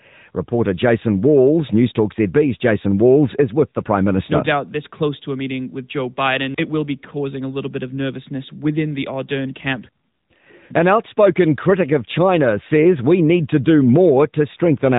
Reporter Jason Walls, Newstalk ZB's Jason Walls, is with the Prime Minister. No doubt this close to a meeting with Joe Biden, it will be causing a little bit of nervousness within the Ardern camp. An outspoken critic of China says we need to do more to strengthen our